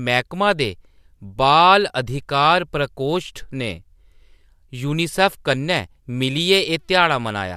मैह्‌‌‌कमा दे बाल अधिकार प्रकोश्ठ ने यूनिसेफ कन्नै मिलियै एह्‌‌ ध्याड़ा मनाया।